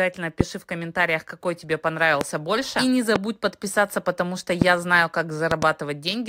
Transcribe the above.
Обязательно пиши в комментариях, какой тебе понравился больше. И не забудь подписаться, потому что я знаю, как зарабатывать деньги